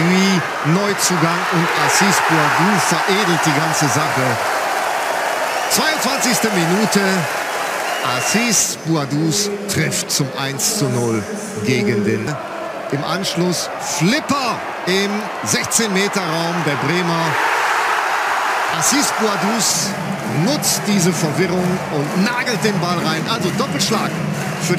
Neuzugang und Assis Boadou veredelt die ganze Sache. 22. Minute. Assis Boadous trifft zum 1 zu 0 gegen den. Im Anschluss Flipper im 16-Meter-Raum der Bremer. Assis Boadus nutzt diese Verwirrung und nagelt den Ball rein. Also Doppelschlag für